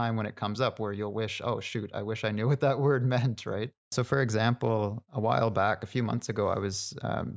time when it comes up where you'll wish, oh, shoot, I wish I knew what that word meant, right? So, for example, a while back, a few months ago, I was um,